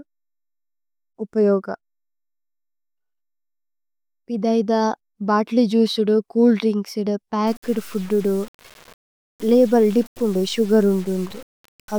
ഉപയോഗ। പിഥൈദ ബത്ലി ജൂസുദു ചൂല് ദ്രിന്ക്സിദു പച്കേദ്। ഫുദ്ദുദു ലബേല് ദിപുന്ദു സുഗര് ഉന്ദു ഉന്ദു